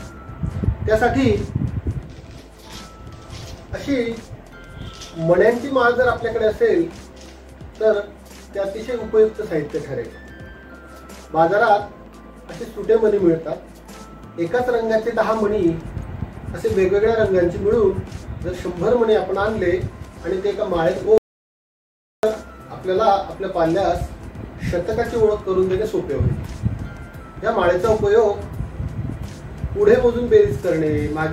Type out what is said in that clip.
आहोत त्यासाठी अशी मण्यांची माळ जर आपल्याकडे असेल तर ते अतिशय उपयुक्त साहित्य ठरेल बाजारात असे सुटे मणी मिळतात एकाच रंगाचे दहा मणी असे वेगवेगळ्या रंगांचे मिळून जर शंभर मणी आपण आणले आणि ते एका माळेत ओवले तर आपल्याला आपल्या पाल्यास शतकाची ओळख करून देणे सोपे होईल या माळेचा उपयोग पुढे मोजून बेरीज करणे मागे